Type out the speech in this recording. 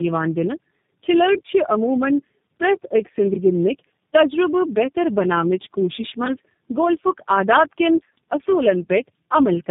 یوان دِنہٕ، کھلٲڑۍ چھ عمومن پرٛٮ۪تھ أکۍ سٕنٛدِ گِنٛدٕنٕکۍ تجربہٕ بہتر بناونٕچ کوششہِ منٛز گولفک آداب کٮ۪ن اصولن پٮ۪ٹھ عمل